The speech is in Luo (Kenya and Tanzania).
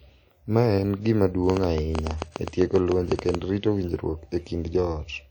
Ma en gima duong’ ahinya e tieko lwenje kendo rito winjruok e kind joot.